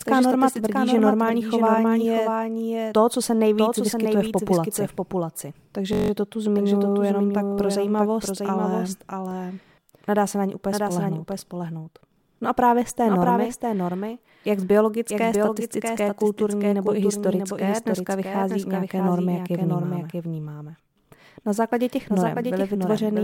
Takže statistická norma tvrdí, že normální chování je to, co se nejvíc vyskytuje v populaci. Takže to tu zmiňuji jenom tak pro zajímavost, ale nedá se na ně úplně spolehnout. No a právě z té normy, jak z biologické, statistické, kulturní nebo i historické, dneska vychází nějaké normy, jak je vnímáme. Na základě těch norem byly vytvořeny